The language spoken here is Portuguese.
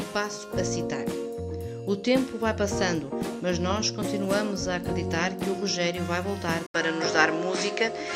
passo a citar: O tempo vai passando, mas nós continuamos a acreditar que o Rogério vai voltar para nos dar música